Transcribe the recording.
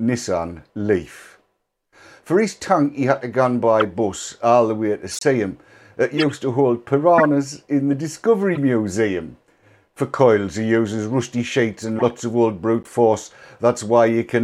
Nissan Leaf. For his tank, he had to go by bus all the way to see him that used to hold piranhas in the Discovery Museum. For coils, he uses rusty sheets and lots of old brute force. That's why you can